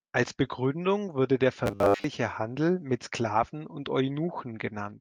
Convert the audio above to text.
Als Begründung wurde der verwerfliche Handel mit Sklaven und Eunuchen genannt.